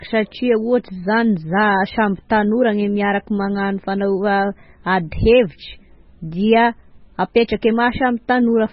satria ohatry zany za samby tanora gny miaraky magnano fanao a- ady hevitry, dia apetrake mahasamby tanora,